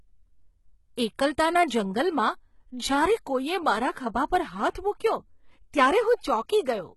એકલતાના જંગલમાં જ્યારે કોઈએ મારા ખભા પર હાથ મૂક્યો, ત્યારે હું ચોંકી ગયો.